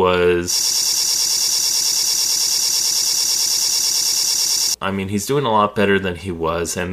was. I mean, he's doing a lot better than he was. And